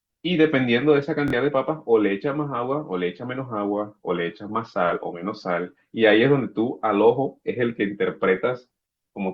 y dependiendo de esa cantidad de papas o le echas más agua o le echas menos agua o le echas más sal o menos sal y ahí es donde tú al ojo es el que interpretas como